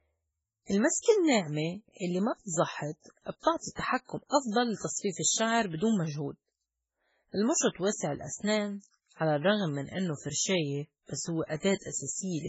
المسكة النّاعمة إلّي ما بتزحّط بتعطي تحكُّم أفضل لتصفيف الشّعر بدون مجهود، المُشُط واسع الأسنان على الرّغم من إنّو فرشاية بس هوّ أداة أساسيّة